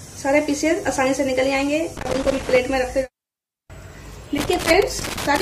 सारे पीसेस आसानी से निकल आएंगे अब इनको मैं एक प्लेट में रख देखिए फ्रेंड्स सारी